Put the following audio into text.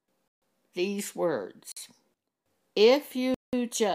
these words If you